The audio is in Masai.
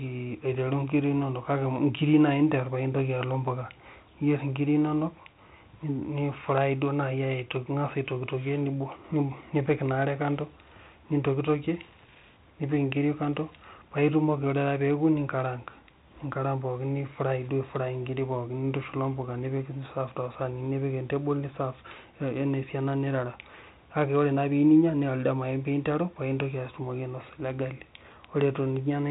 nintoki aiteru nkiri inonok, kake inkirui naaji inter paa intoki alo mpuka. niyier nkiri inonok.ni fry duoo naji angas aitokitokie. nipk inaa are kando. nintokitokie nipik nkiri kando. paa itumoki ore taa peeku ninkraang'.ninkaraank pookin ni fry ai fryvduo nkiri pookin aitushul ompuka. nisaafaki isaanini.ni serve ake anaa esiana nirara. kake ore naa pee iyieu ninyia naa elde maembei inter anya paa itumoki ainosa ele gali. ore eton eitu inyia naa